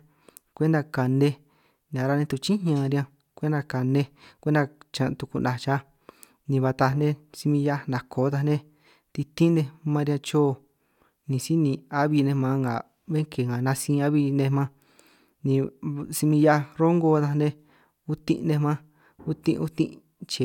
kwenta kanej ni ara nej toj chín ñan riñan kwenta ka nnej kwenta chiñan' tuku'naj chaj ni ba taaj nej si min hia'aj nako ataj nej, titín nej man riñan chio ni síj ni a'bi nej maan nga bé ke nga natsij a'abi nej man, ni si min 'hiaj rongo ataj nej utin' nej man utin' utin' ché